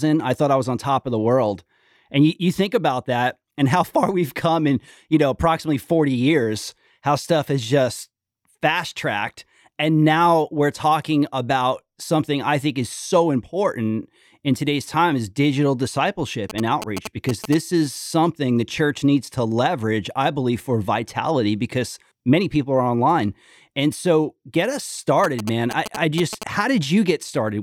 I thought I was on top of the world. And you, you think about that and how far we've come in, you know, approximately 40 years, how stuff is just fast tracked. And now we're talking about something I think is so important in today's time is digital discipleship and outreach because this is something the church needs to leverage, I believe, for vitality because many people are online. And so get us started, man. I, I just, how did you get started